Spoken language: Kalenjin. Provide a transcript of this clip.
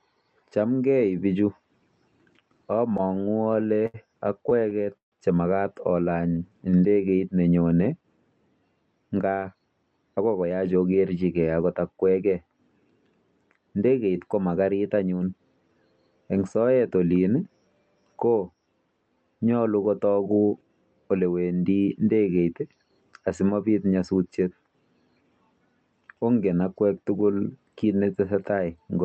Chamgei bichu. Amang'u ale akwek che makat olany ndekeit nenyonei lakini akoi koyach okerchigei akot akwekei. Ndekeit ko ma karit anyun. Eng soet olin konyolu kotoku soet nebune ndekeit